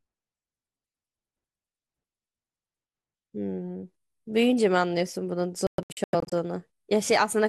Hmm. Büyüyünce mi anlıyorsun bunun zor bir şey olduğunu? Ya şey aslında ne